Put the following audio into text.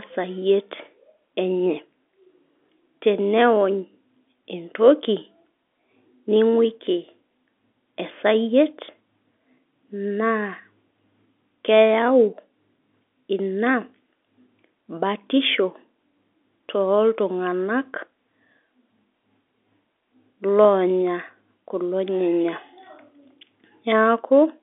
enasayiet enye. Teneony entoki, ning'uiki esayiet naa keyau ina batisho toltung'anak loonya kulo nyanya. Neeku,